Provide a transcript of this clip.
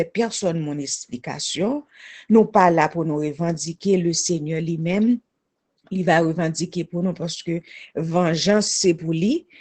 faire personne mon explication. nou pas là pour nous revendiquer le seigneur lui-même. Il va revendiquer pour nous parce que vengeance, c'est pour lui.